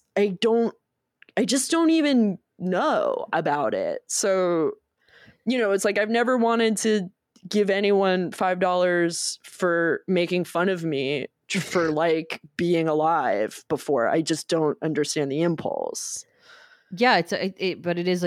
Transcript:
I don't, I just don't even know about it. So, you know, it's like I've never wanted to give anyone $5 for making fun of me for like being alive before. I just don't understand the impulse. Yeah, it's a, it, it, but it is